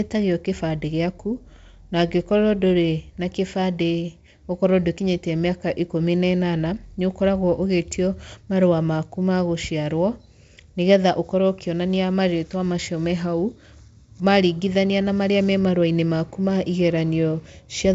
wĩtagio kĩbandĩ gĩaku, na angĩkorwo ndũrĩ na kĩbandĩ ũkorwo ndũkinyĩtie mĩakaikũmi na ĩnana, nĩ ũkoragwo ũgĩtio marũa maku ma gũciarwo, nĩgetha ũkorwo ũkĩonania marĩĩtwa macio me hau maringithania na marĩa me marũa-inĩ maku ma igeranio cia